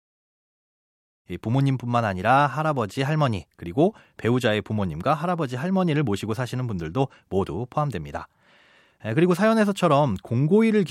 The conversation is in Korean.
세대주라서 부모님뿐만 아니라 할아버지, 할머니, 그리고 배우자의 부모님과 할아버지, 할머니를 모시고 사시는 분들도 모두 포함됩니다. 그리고 사연에서처럼 공고일을